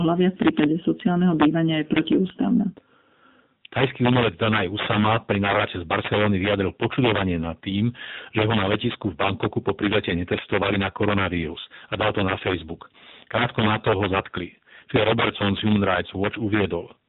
pohľavia v prípade sociálneho bývania je protiústavná. Tajský umelec Danaj Usama pri návrate z Barcelóny vyjadril počudovanie nad tým, že ho na letisku v Bankoku po prilete netestovali na koronavírus a dal to na Facebook. Krátko na to ho zatkli. Phil Robertson z Human Rights Watch uviedol,